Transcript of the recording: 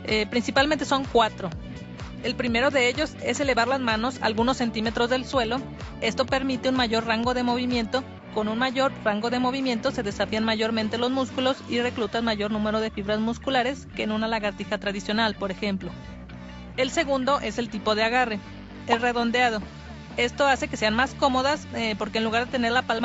Eh, principalmente son cuatro. El primero de ellos es elevar las manos algunos centímetros del suelo. Esto permite un mayor rango de movimiento con un mayor rango de movimiento se desafían mayormente los músculos y reclutan mayor número de fibras musculares que en una lagartija tradicional, por ejemplo. El segundo es el tipo de agarre, el redondeado. Esto hace que sean más cómodas eh, porque en lugar de tener la palma